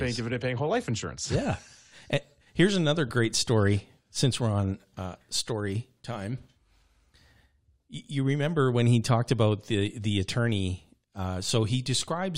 participating dividend paying whole life insurance. Yeah. And here's another great story since we're on uh, story time. you remember when he talked about the, the attorney uh, so he describes